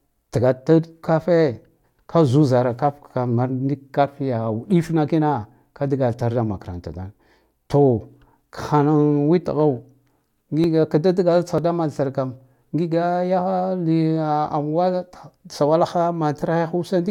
tigatur kafe ka zura kaf kamar dukkarfiya uɗifnakina ka dgalitar da makara dan to khan witgho ngiga kadadgal tsgha da manthrkam ngige ya yaliyan waye tkha sawalgha manatarhe usa